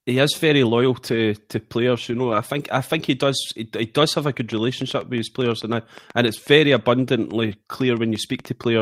he is very loyal to to players. You know, I think I think he does he, he, does have a good relationship with his players, and I, and it's very abundantly clear when you speak to players